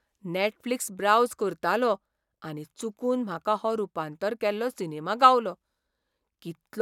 Netflix browse करतालों आनी चुकून म्हाका हो रुपांतर केल्लो सिनेमा गावलो. कितलो